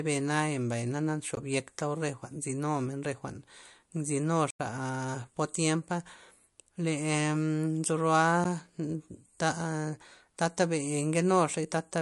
ndebe naya mbay na'na nxob yekta or re jwa'n nzynumen re jwa'n nzynuxa po'a tiempa lee nzo ro'a ta- ta'be nkenuxey